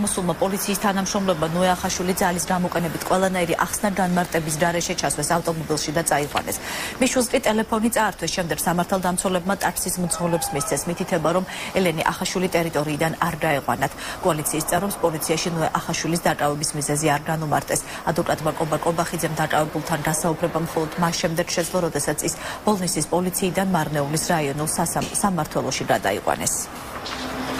გადმოსულმა პოლიციის თანამშრომლებმა ნოე ახაშვილი ძალის გამოყენებით ყველანაირი ახსნა განმარტების გარეშე ჩასვეს ავტომობილში და წაიყვანეს მის შუზტი ტელეფონი წაართვეს შემდეგ სამართალდამცველებმა ტაქსის მძღოლებს მისცეს მითითება რომ ელენე ახაშვილი ტერიტორიიდან არ გაეყვანათ კოალიციის წევრს პოლიციაში ნოე ახაშვილის დაკავების მიზეზი არ განუმარტეს ადვოკატმა კობა კობახიძემ დაკავებულთან გასაუბრება მხოლოდ მას შემდეგ შეძლო, როდესაც ის ბოლნისის პოლიციიდან მარნეულის რაიონულ სამმართველოში გადაიყვანეს.